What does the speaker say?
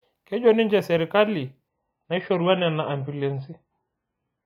Kejo ninche sirkali naishorua nena ambiulensi